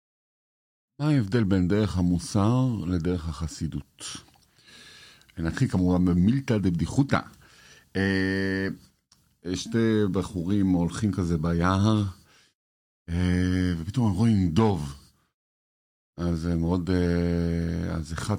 מה ההבדל בין דרך המוסר לדרך החסידות? נתחיל כמובן במילתא דבדיחותא. אה, שתי בחורים הולכים כזה ביער, אה, ופתאום הם רואים דוב. אז מאוד, אה, אז אחד